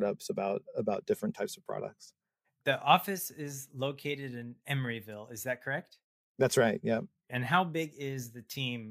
startups about about different types of products. The office is located in Emeryville. Is that correct? That's right. Yeah. And how big is the team?